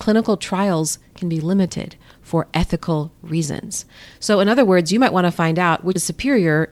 clinical trials can be limited for ethical reasons. So in other words, you might want to find out which is superior,